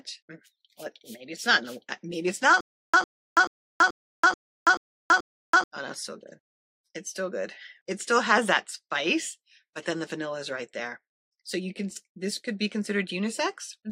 Mm maybe it's not. The, uh, maybe it's not in Oh no, it's still good. It's still good. It still has that spice, but then the vanilla is right there. So you can this could be considered unisex.